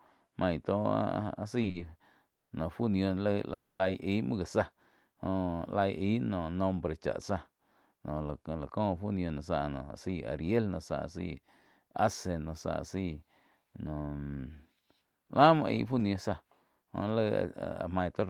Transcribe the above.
mái tó áh-áh áh zaí fu nih laig aig muo gi záh jóh laig aig muo nombre chá záh noh la có, có fu ní záh áh zaíh ariel móh záh áh zaí ace nóh záh áh zaí noh lá muo aig fu níh záh jóh laig áh maí tó